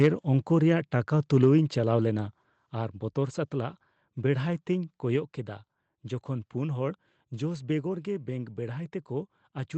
ᱰᱷᱮᱨ ᱚᱝᱠᱚ ᱨᱮᱭᱟᱜ ᱴᱟᱠᱟ ᱛᱩᱞᱟᱹᱣ ᱤᱧ ᱪᱟᱞᱟᱣ ᱞᱮᱱᱟ ᱟᱨ ᱵᱚᱛᱚᱨ ᱥᱟᱛᱟᱞᱟᱜ ᱵᱮᱲᱦᱟᱭ ᱛᱮᱧ ᱠᱚᱭᱚᱜ ᱠᱮᱫᱟ ᱡᱚᱠᱷᱚᱱ ᱔ ᱦᱚᱲ ᱡᱚᱥ ᱵᱮᱜᱚᱨ ᱜᱮ ᱵᱮᱝᱠ ᱵᱮᱲᱦᱟᱭ ᱛᱮᱠᱚ ᱟᱹᱪᱩᱨ